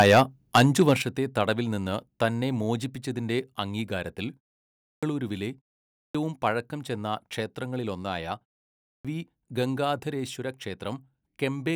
അഞ്ചു വർഷത്തെ തടവിൽ നിന്ന് തന്നെ മോചിപ്പിച്ചതിന്റെ അംഗീകാരത്തിൽ ബെംഗളൂരുവിലെ ഏറ്റവും പഴക്കം ചെന്ന ക്ഷേത്രങ്ങളിലൊന്നായ ഗവി ഗംഗാധരേശ്വര ക്ഷേത്രം കെംപെ